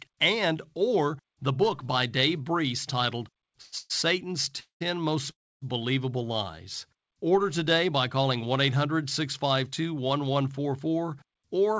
and or the book by Dave Breese titled Satan's 10 Most Believable Lies. Order today by calling 1 800 652 1144 or